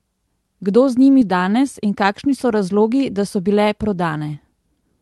Kdo z njimi danes in kakšni so razlogi, da so bile prodane?